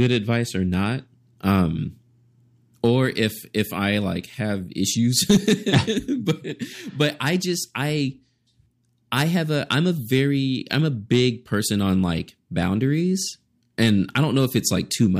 good advice or not. Um or if if I like have issues. but but I just I I have a I'm a very I'm a big person on like boundaries and I don't know if it's like too